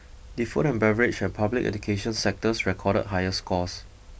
the food and beverage and public education sectors recorded higher scores